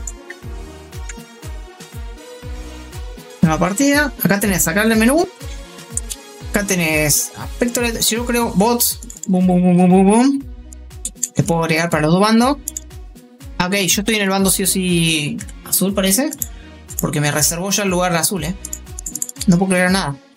Nueva partida. Acá tenés sacarle el menú. Acá tenés aspecto. Yo creo bots. Boom, boom, boom, boom, Te puedo agregar para los dos bandos. Ok, yo estoy en el bando sí o sí azul, parece. Porque me reservó ya el lugar de azul, ¿eh? No puedo creer nada.